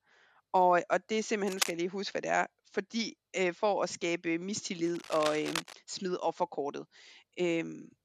Og, og det er simpelthen, nu skal jeg lige huske, hvad det er, fordi øh, for at skabe mistillid og øh, smide offerkortet. Øh,